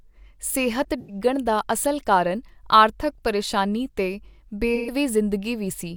ਸਿਹਤ ਡਿੱਗਣ ਦਾ ਅਸਲ ਕਾਰਨ ਆਰਥਕ ਪਰੇਸ਼ਾਨੀ ਤੇ ਬੇਥੱਵੀ ਜ਼ਿੰਦਗੀ ਵੀ ਸੀ.